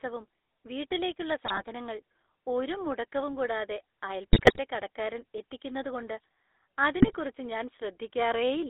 മാസവും വീട്ടിലേക്കുള്ള സാധനങ്ങൾ ഒരു മുടക്കവും കൂടാതെ അയൽപക്കത്തെ കടക്കാരൻ എത്തിക്കുന്നതുകൊണ്ട് അതിനെക്കുറിച്ച് ഞാൻ ശ്രദ്ധിക്കാറേ